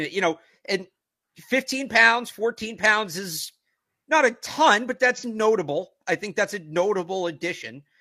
you know, and 15 pounds, 14 pounds is not a ton, but that's notable. I think that's a notable addition.